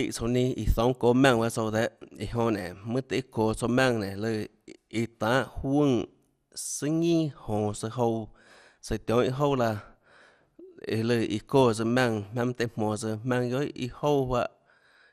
tsouã ninâ guiohà iã zoúnâ ðóâ maùnã baâ tsouã dehâ iã jonã nénå mønâ tøhê çoå tsouã maùnã nénå iã tanhâ juøè sùà ñinà jonå søã jouã søã tionhâ iâ jouà laã iã lùã iã çóã tsøã maùnã maønâ mønâ tøhê jmonå tsøå jmaønâ guiohà iâ jouà juáhã